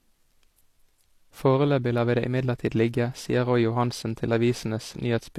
Foreløpig lar vi det imidlertid ligge, sier Roy Johansen til Avisenes Nyhetsbyrå